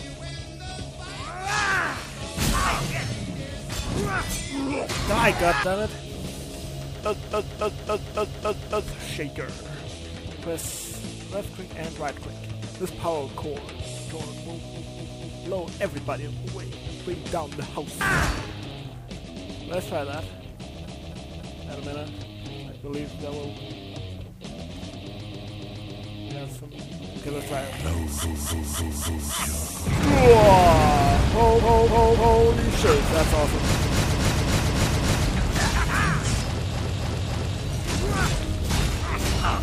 Die, goddammit! Earth Shaker. Press left click and right click This power core storm will blow everybody away and bring down the house. Ah! Let's try that. Wait a minute. I believe that will... Yeah, some... Okay, let's try it. Whoa! Holy shit, that's awesome.